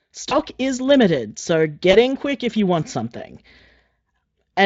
Stock is limited, so get in quick if you want something. And